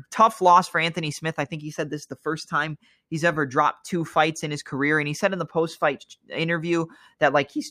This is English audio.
tough loss for Anthony Smith. I think he said this the first time he's ever dropped two fights in his career, and he said in the post-fight interview that like he's